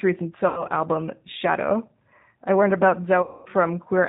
recent solo album, Shadow. I learned about Zoe from Queer